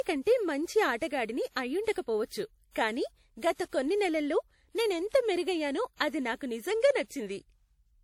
అందరికంటే మంచి ఆటగాడిని అయ్యుండక పోవచ్చు కానీ గత కొన్ని నెలల్లో నేను ఎంత మెరుగయ్యానో అది నాకు నిజంగా నచ్చింది.